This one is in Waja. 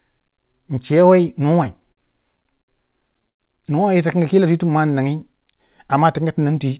incewei nuwai nu wai yitikingi twi tin ningiy amma yitikingi ti nin twi,